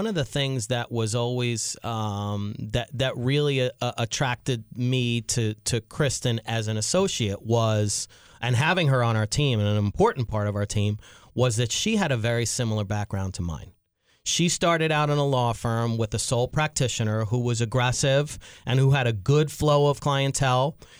of the things that was always um, that that really uh, uh, attracted me to to Kristen as an associate was, and having her on our team and an important part of our team was that she had a very similar background to mine. She started out in a law firm with a sole practitioner who was aggressive and who had a good flow of clientele